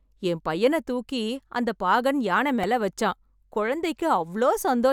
என் பையன தூக்கி அந்த பாகன் யானை மேல வச்சான், குழந்தைக்கு அவ்ளோ